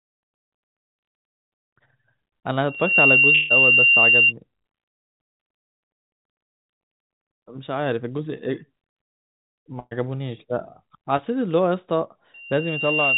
أنا اتفرجت على الجزء الأول بس عجبني مش عارف الجزء إيه؟ ما عجبونيش لا حسيت اللي هو يا اسطى لازم يطلع المصريين